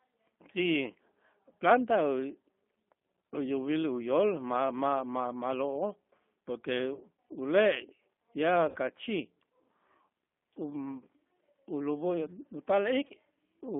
Si planta u- uyob'il uyool ma'-ma'-ma'-ma'lo'oo', porque ule' ya kachij ulub'ul utal ik